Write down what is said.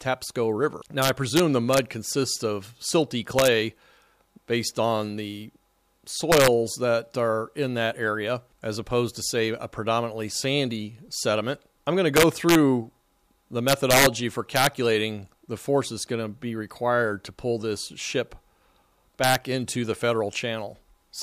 Patapsco River. Now, I presume the mud consists of silty clay based on the soils that are in that area as opposed to, say, a predominantly sandy sediment. I'm going to go through the methodology for calculating the force that's going to be required to pull this ship back into the federal channel.